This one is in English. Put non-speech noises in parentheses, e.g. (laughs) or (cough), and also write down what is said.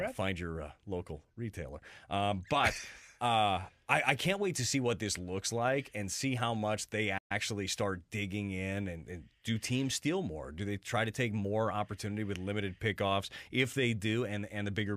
Find your uh, local retailer. Um, but (laughs) Uh, I, I can't wait to see what this looks like and see how much they actually start digging in and, and do teams steal more? Do they try to take more opportunity with limited pickoffs? If they do, and and the bigger